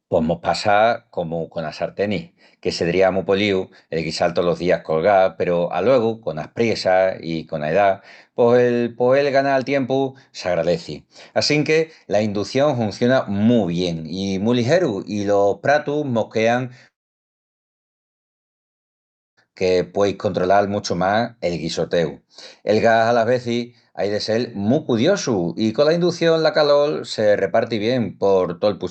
Pos mos passa comu conas sartenis, que sedría mu políu el guisal tolos días col gas peru aluegu conas priessas i cona edá, pos el poel ganal tiempu s'agraleci. Assinque la indución hunciona mu bien i mu ligeru i los pratus mos quean que pueis controlal muchu más el guisoteu. El gas alas vezis ai de sel mu cudiosus i cola inducción la calol se reparti bien por tol